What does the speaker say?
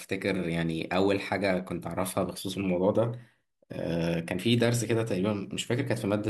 أفتكر يعني أول حاجة كنت أعرفها بخصوص الموضوع ده آه، كان في درس كده تقريبا مش فاكر كانت في مادة